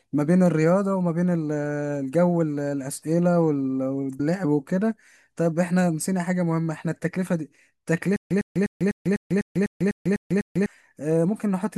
بين الرياضة وما بين ال- الجو ال- الأسئلة وال- والضحك واللعب وكده طب احنا نسينا حاجة مهمة احنا التكلفة دي التكلفة اه ممكن نحط